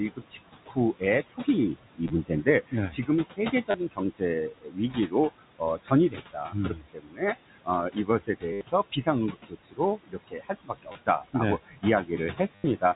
직 19의 초기 이 문제인데 네. 지금은 세계적인 경제 위기로 어, 전이 됐다. 음. 그렇기 때문에 어, 이것에 대해서 비상응급 조치로 이렇게 할 수밖에 없다라고 네. 이야기를 했습니다.